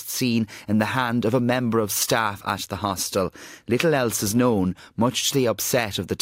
seen in the hand of a member of staff at the hostel. Little else is known, much to the upset of the